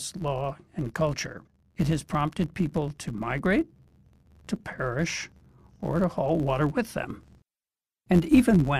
law and culture. It has prompted people to migrate, to perish, or to haul water with them. And even